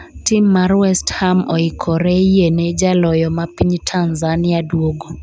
tim mar west ham oikore yiene jaloyo ma piny Tanzania duogo